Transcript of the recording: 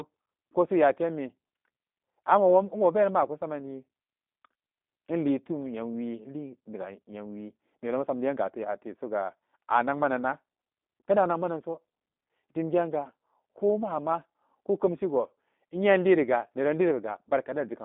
ko sai nyatemme anwon inwobenan ma kusamani inlitum nyem wii inlii diya nyemwii nedon samliyan gate ate soga a nakmanana penan a nakmananso dim genga ko ma'ama ko kemshigo inye inlinga nedon liriga barkaden jegan